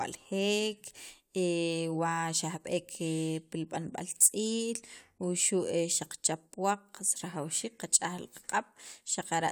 qajwa'ljek wa xajb'eek pi li b'anb'al tz'iil wuxu' e xaqachap puwaq rajawxiik qach'aj li qaq'ab' xaqara'